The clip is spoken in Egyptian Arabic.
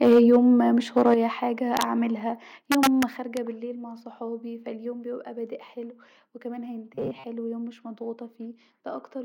يوم مش ورايا اي حاجه اعملها يوم خارجه بليل مع صحابي اليوم بيبقي بادئ حلو وكمان هينتهي حلو يوم مش مضغوطة فيه دا اكتر